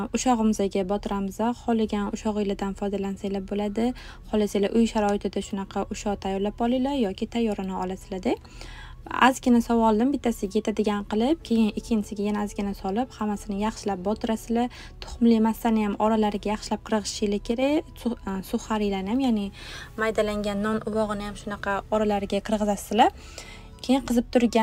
ushog'imizga e, botiramiz xoligan ushog'inglardan foydalansanglar bo'ladi xohlasanglar uy sharoitida shunaqa ushoq tayyorlab olinglar yoki tayyorini olasizlarda ozgina savolni bittasiga yetadigan qilib keyin ikkinchisiga yana ozgina solib hammasini yaxshilab botirasizlar tuxumli massani ham oralariga yaxshilab qirg'ishinglar kerak e, suxariylarni ham ya'ni maydalangan non uvog'ini ham shunaqa oralariga qirg'izasizlar keyin qizib turgan